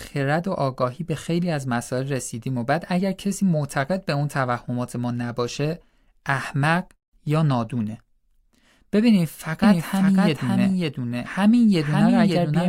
خرد و آگاهی به خیلی از مسائل رسیدیم و بعد اگر کسی معتقد به اون توهمات ما نباشه احمق یا نادونه. ببینید فقط همین یه دونه همین یه دونه رو اگر بیایم